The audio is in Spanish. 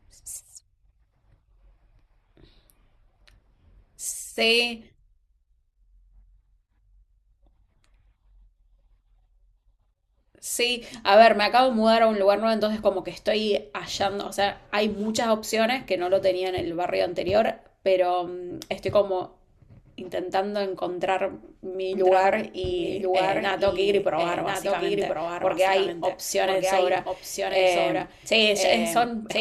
Sí, Sí, a ver, me acabo de mudar a un lugar nuevo, entonces como que estoy hallando, o sea, hay muchas opciones que no lo tenía en el barrio anterior, pero mm, estoy como intentando encontrar mi lugar y eh, nada, tengo que ir y probar básicamente, porque hay opciones de sobra. Eh, sí, ya- eh, son